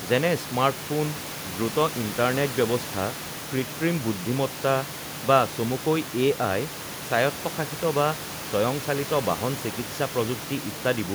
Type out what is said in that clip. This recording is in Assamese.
যেনে স্মাৰ্টফোন, দ্ৰুত ইণ্টাৰনেট ব্যৱস্থা, কৃত্ৰিম বুদ্ধিমত্তা বা চমুকৈ এ আই, স্ৱায়ত্বশাসিত বা স্ৱয়ংচালিত বাহন, চিকিৎসা প্ৰযুক্তি ইত্যাদিবোৰ